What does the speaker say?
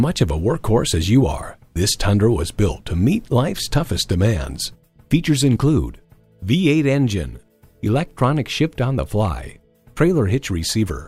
much of a workhorse as you are. This Tundra was built to meet life's toughest demands. Features include V8 engine, electronic shift on the fly, trailer hitch receiver,